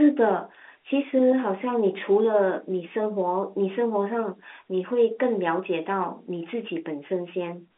的，其实好像你除了你生活，你生活上你会更了解到你自己本身先。